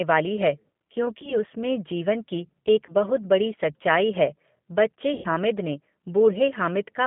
वाली है क्योंकि उसमें जीवन की एक बहुत बड़ी सच्चाई है, बच्चे हामिद ने बूढ़े हामिद का